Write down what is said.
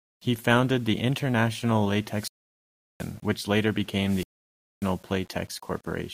He founded the International Latex which later became Playtex Corporation.